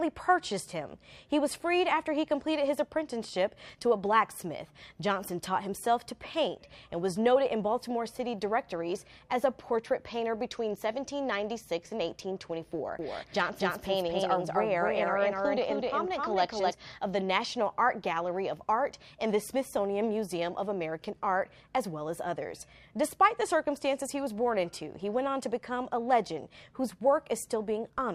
purchased him. He was freed after he completed his apprenticeship to a blacksmith. Johnson taught himself to paint and was noted in Baltimore City directories as a portrait painter between 1796 and 1824. Johnson's paintings are are rare and are included in prominent collections of the National Art Gallery of Art and the Smithsonian Museum of American Art, as well as others. Despite the circumstances he was born into, he went on to become a legend whose work is still being